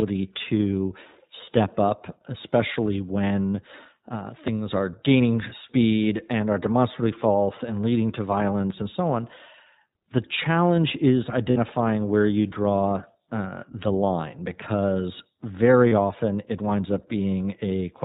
to step up, especially when uh, things are gaining speed and are demonstrably false and leading to violence and so on. The challenge is identifying where you draw uh, the line because very often it winds up being a